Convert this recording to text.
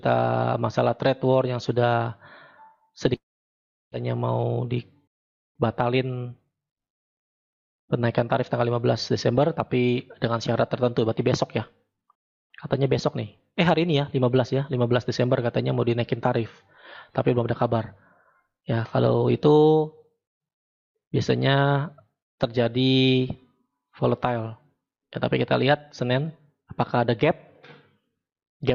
masalah trade war yang sudah sedikit katanya mau dibatalin penaikan tarif tanggal 15 Desember tapi dengan syarat tertentu berarti besok ya. Katanya besok nih. Eh hari ini ya 15 ya, 15 Desember katanya mau dinaikin tarif. Tapi belum ada kabar. Ya, kalau itu biasanya terjadi volatile. Ya, tapi kita lihat Senin apakah ada gap, gap